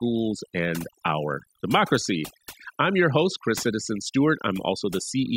schools and our democracy. I'm your host, Chris Citizen Stewart. I'm also the CEO